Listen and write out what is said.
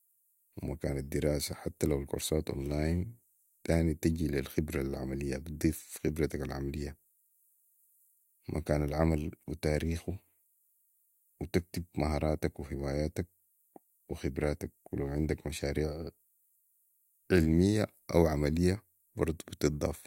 ومكان الداسه حتي لوكورسات اونلاين تاني تجي لي الخبره العمليه بضيف خبرتك العمليه مع مكان العمل والتاريخ و تكتب مهاراتك وهواياتك وخبراتك ولو عندك مشاريع علميه او عمليه برضو بتضاف